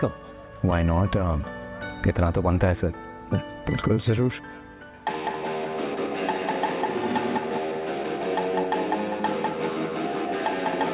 why not इतना तो बनता है सर बिल्कुल ज़रूर